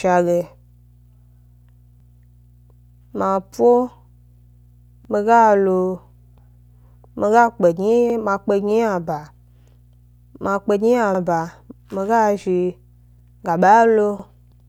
ge, ma po mi ga lo, mi ga kpe gni ma kpegni ynaba ma kpegni ynaba mi ga zhi ga ba lo